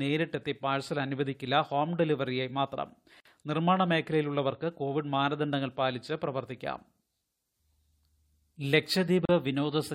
നേരിട്ടെത്തി പാഴ്സൽ അനുവദിക്കില്ല ഹോം ഡെലിവറിയെ മാത്രം നിർമ്മാണ മേഖലയിലുള്ളവർക്ക് കോവിഡ് മാനദണ്ഡങ്ങൾ പാലിച്ച് പ്രവർത്തിക്കാം ലക്ഷദ്വീപ് വിനോദസഞ്ചാര